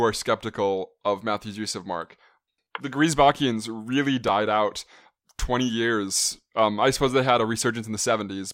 are skeptical of Matthew's use of Mark the Griesbachians really died out 20 years. Um, I suppose they had a resurgence in the 70s,